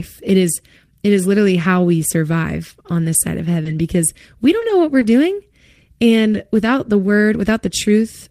It is it is literally how we survive on this side of heaven because we don't know what we're doing. And without the word, without the truth